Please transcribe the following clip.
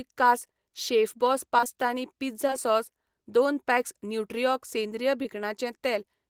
कास Chef Boss pasta आनी pizza sauce, दोन पॅक्स न्यूट्रिऑर्ग सेंद्रीय भिकणांचें तेल